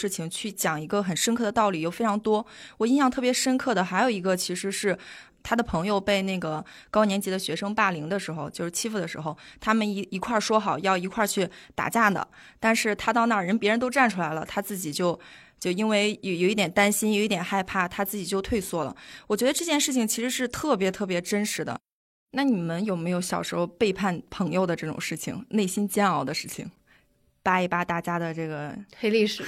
事情去讲一个很深刻的道理，有非常多。我印象特别深刻的还有一个，其实是他的朋友被那个高年级的学生霸凌的时候，就是欺负的时候，他们一一块说好要一块去打架的，但是他到那儿人别人都站出来了，他自己就就因为有有一点担心，有一点害怕，他自己就退缩了。我觉得这件事情其实是特别特别真实的。那你们有没有小时候背叛朋友的这种事情，内心煎熬的事情，扒一扒大家的这个黑历史？